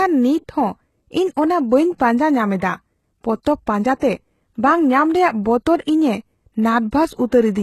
ᱱᱤᱛᱦᱚᱸ ᱤᱧ ᱚᱱᱟ ᱵᱟᱹᱧ ᱯᱟᱸᱡᱟ ᱧᱟᱢ ᱮᱫᱟ ᱾ ᱯᱚᱛᱚᱵ ᱯᱟᱸᱡᱟᱛᱮ ᱵᱟᱝ ᱧᱟᱢ ᱨᱮᱭᱟᱜ ᱵᱚᱛᱚᱨ ᱤᱧᱮ ᱱᱟᱨᱵᱷᱟᱥ ᱩᱛᱟᱹᱨ